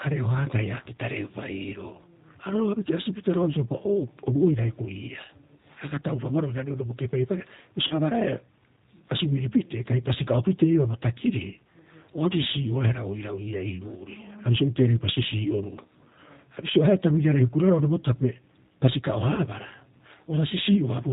hare'ohaa tahi aga kitareupa iiroo. Are roga'a biki'asipita roga'a bisioaupa oo, oru oira hioko'i ii'aa. A aga taupabohara oiraarei oo'ore bo kepai eipaareha, bisio abaraeaa basubiri pitee kai hasika'o pitee iibaa bo takirii, o aru sisii'oehara oirau ii'aa ii ru'uri a bisio uteereupa sisii'oru'u. Ha bisio ahe'a tabiriarei hukuroeea roo'ore bo tape hasika'o- haabara ro ta sisii'oabohara